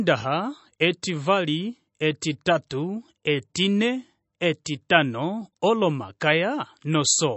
Omandaxa etivali etitatu etine etitano olomakaya